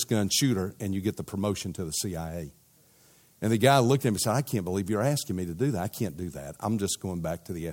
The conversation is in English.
gun, shoot her, and you get the promotion to the CIA." And the guy looked at him and said, "I can't believe you're asking me to do that. I can't do that. I'm just going back to the